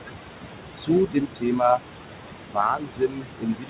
zu dem Thema Wahnsinn in